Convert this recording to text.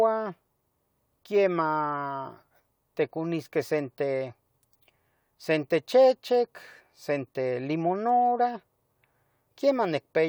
quiemah, tecunisque sente, sente chechec, sente limonurah Quiemah necpeya